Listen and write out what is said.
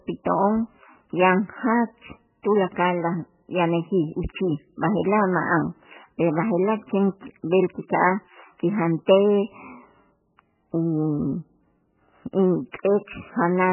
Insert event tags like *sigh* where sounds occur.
ti to'on yan jach tulakal *noise* yanäjij uchij b'aje'laj ma'an, b'aje'laj chen b'el kika'aj kijantej u- utz'eek janal